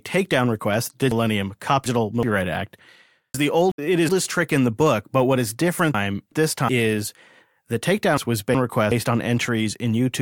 takedown request, Digital Millennium Copyright Act. It is the oldest trick in the book, but what is different this time is the takedown request was based on entries in YouTube